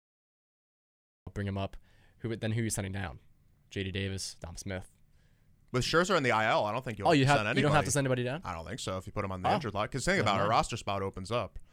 bring him up who then who are you sending down j.d davis dom smith with Scherzer in the IL, I don't think you'll oh, you send have, anybody. You don't have to send anybody down? I don't think so if you put him on the oh. injured lot. Because think Never about mind. it, a roster spot opens up.